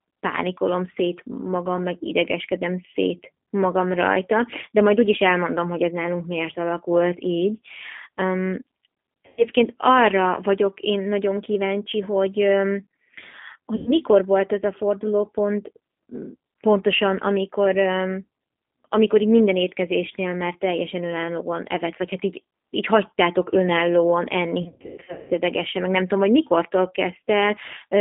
pánikolom szét magam, meg idegeskedem szét magam rajta, de majd úgyis elmondom, hogy ez nálunk miért alakult így. Um, egyébként arra vagyok én nagyon kíváncsi, hogy, um, hogy mikor volt ez a fordulópont pontosan, amikor um, amikor így minden étkezésnél már teljesen önállóan evett, vagy hát így, így hagytátok önállóan enni, hogy ő fölszedegesse, meg nem tudom, hogy mikortól kezdte el